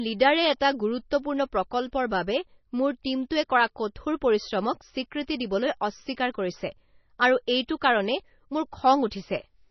লীডাৰে এটা গুৰুত্বপূৰ্ণ প্ৰকল্পৰ বাবে মোৰ টীমটোৱে কৰা কঠোৰ পৰিশ্ৰমক স্বীকৃতি দিবলৈ অস্বীকাৰ কৰিছে আৰু এইটো কাৰণে মোৰ খং উঠিছে।